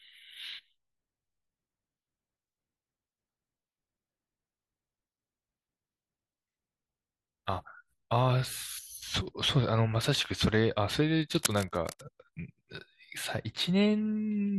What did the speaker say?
あ、あー、そう、そう、あの、まさしくそれ、あ、それでちょっとなんか、んさ、一年